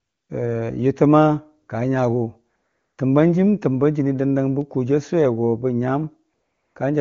yʊte nyang kanya gʊ. Təmban jiim n'təmba jənii dəndang bang n'kojiiyu a sʊwe go bən nyam ka